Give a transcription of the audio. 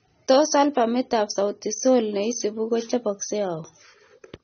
Tos' albamitap Sauti Sol ne isibu ko choboksei au